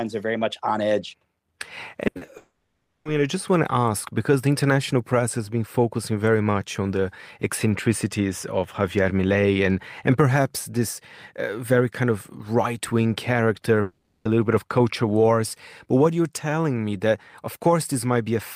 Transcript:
are very much on edge and Benjamin, I just want to ask because the international press has been focusing very much on the eccentricities of Javier Milei and, and perhaps this uh, very kind of right wing character, a little bit of culture wars. But what you're telling me that, of course, this might be a